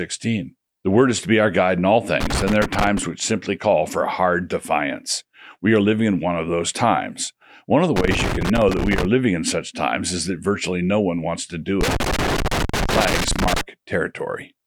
The word is to be our guide in all things, and there are times which simply call for hard defiance. We are living in one of those times. One of the ways you can know that we are living in such times is that virtually no one wants to do it. Flags mark territory.